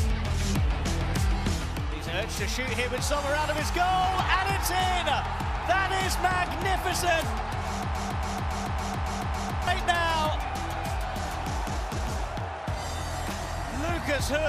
to shoot here with Sommer out of his goal, and it's in! That is magnificent! now! Lucas